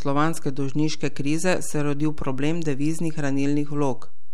jugoslovanske dolžniške krize se je rodil problem deviznih hranilnih vlog.